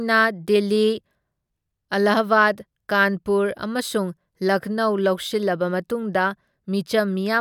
ꯗꯤꯜꯂꯤ, ꯑꯦꯂꯥꯍꯥꯕꯥꯗ, ꯀꯥꯟꯄꯨꯔ ꯑꯃꯁꯨꯡ ꯂꯈꯅꯧ ꯂꯧꯁꯤꯜꯂꯕ ꯃꯇꯨꯡꯗ ꯃꯤꯆꯝ ꯃꯤꯌꯥꯝ